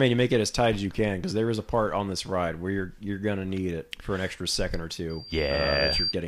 you make it as tight as you can because there is a part on this ride where you're you're gonna need it for an extra second or two. Uh, yeah, uh, that you're getting